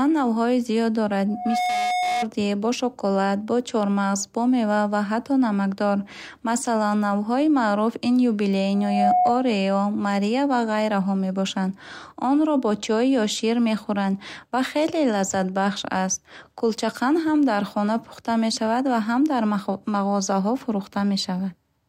навъҳои зиёд дорад. Мисол: ордӣ, бо шоколад, бо чормағз, бо мева ва ҳатто намакдор. Масалан, навъҳои маъруф ин Юбилейное, Орео, Мария ва ғайраҳо мебошанд. Онро бо чой ё шир мехӯранд ва хеле лаззатбахш аст. Кулчақанд ҳам дар хона пухта мешавад ва ҳам дар махо мағозаҳо фурӯхта мешавад.